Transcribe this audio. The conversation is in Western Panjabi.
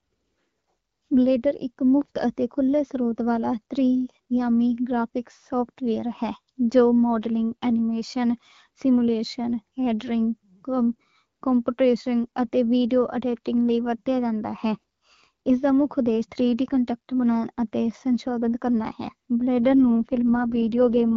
بلینڈر اک مفت اتے اوپن سورس تری D computer graphics soft where ہے۔ جو ماڈلنگ، انیمیشن، سِمولیشن، رینڈرنگ، کمپوزٹنگ، اتے ویڈیو ایڈیٹنگ لئی ورتیا جاندا ہے۔ اس دا مکھیہ اُدیش تری ڈی کانٹینٹ بنانا اتے سنشودھن کرنا ہے۔ بلینڈر نوں فلم، ویڈیو گیم،